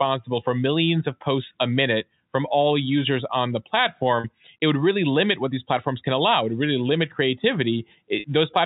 responsible for millions of posts a minute from all users on the platform, it would really limit what these platforms can allow. It would really limit creativity. It, those